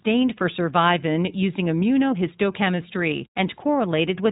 stained for survivin using immunohistochemistry and correlated with